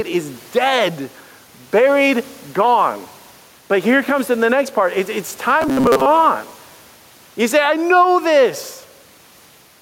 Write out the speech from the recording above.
is dead, buried, gone. But here comes in the next part it's, it's time to move on. You say, I know this.